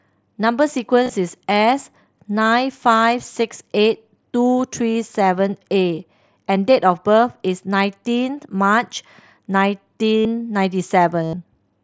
number sequence is S nine five six eight two three seven A and date of birth is nineteenth March nineteen ninety seven